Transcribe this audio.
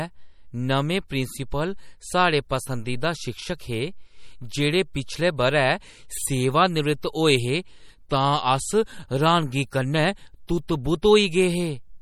नमें प्रिंसीपल साढ़े पसंदीदा शिक्षक हे जेह्ड़े पिछले बʼरै सेवानिवृत्त होए हे, तां अस र्‌हानगी कन्नै तुत्त-बुत्त होई गे हे।